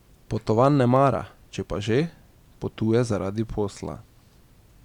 Potovanj ne mara, če pa že, potuje zaradi posla.